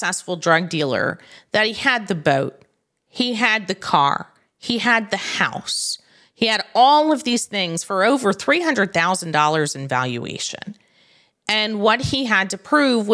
successful drug dealer that he had the boat he had the car he had the house he had all of these things for over $300000 in valuation and what he had to prove